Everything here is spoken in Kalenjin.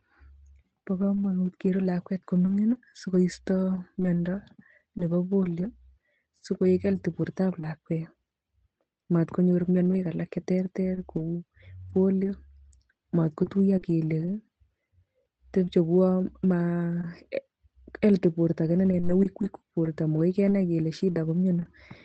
Bo komonut kerut lakwet ko mingin sikoisto miondo nebo polio sikoek healthy bortob lakwet matkonyor mianwek alak che terter kou polio, matkotuiyo keliek tepche koua ma healthy borto kininen ne weak weak borto magoi kenai mole shida komieno